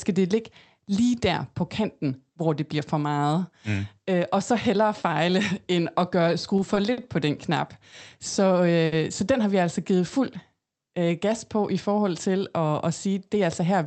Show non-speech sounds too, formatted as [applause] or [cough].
skal det ligge lige der på kanten, hvor det bliver for meget. Mm. Øh, og så hellere fejle, [laughs] end at gøre, skrue for lidt på den knap. Så, øh, så den har vi altså givet fuld øh, gas på i forhold til at, at sige, det er altså her,